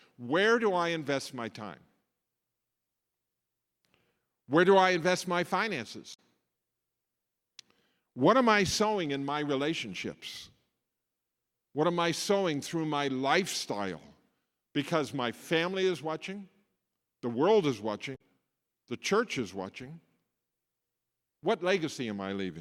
where do I invest my time? Where do I invest my finances? What am I sowing in my relationships? What am I sowing through my lifestyle? Because my family is watching, the world is watching, the church is watching. What legacy am I leaving?